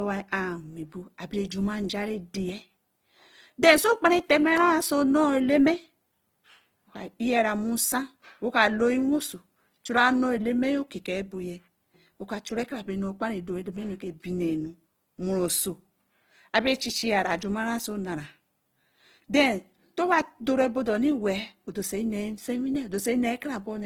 wabera an wan bare chuma Nje re déé, den so kpara temera so noor Eleme oka ira mu san wo ka loi woso, woka chu noor Eleme kiki eboye woka chu dana non kpara woso ebere chichia jama anu towa dore bodini weh odoso nei sewini yon, odose nei karabo nei